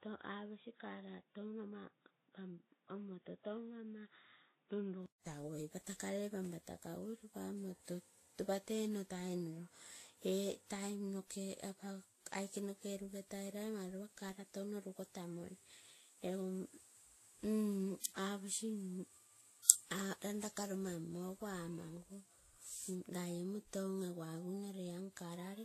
Aposi car touno ama runrugotagui. Patakalei panpata kakui ropa omoto ropa tee nno tai noroo rr taim nokee aike noke rugetai lai mau ropa car touno rugotamoi. Egu mm aposi nai laka romammo egu amaguo lai omoto umm egu apogemino lee amo car lale